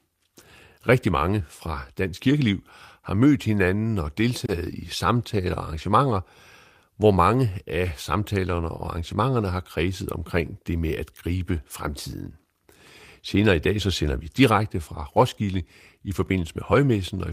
Rigtig mange fra dansk kirkeliv har mødt hinanden og deltaget i samtaler og arrangementer, hvor mange af samtalerne og arrangementerne har kredset omkring det med at gribe fremtiden. Senere i dag så sender vi direkte fra Roskilde i forbindelse med Højmessen og i